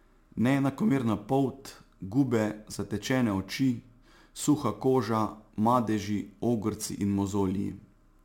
Neenakomerna polt, gube, zatečene oči, suha koža, madeži, ogrci in mozolji.